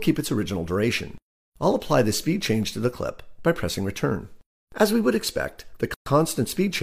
keep its original duration. I'll apply the speed change to the clip by pressing return. As we would expect, the constant speed